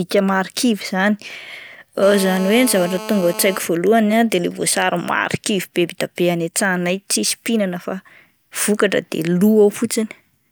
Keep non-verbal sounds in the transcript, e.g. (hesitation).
midika marikivy izany, (hesitation) izany hoe ny zavatra tonga ao an-tsaiko voalohany de ilay voasary marikivy be, be dia be any an-tsahanay tsisy mpihinana fa de vokatra de lo ao fotsiny,